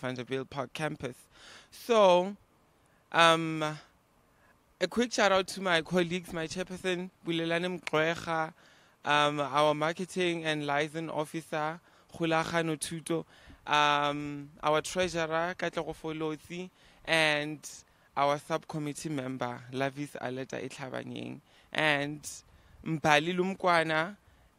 Vanderbijlpark campus. So, um, a quick shout out to my colleagues, my chairperson, Bulelane Mgrecha, um, our marketing and liaison officer, Khulagano Tuto, um, our treasurer, Katlego Folozi, and our subcommittee member, Lavis Aleta Itlabanyeng, and Mbali Lumkwana,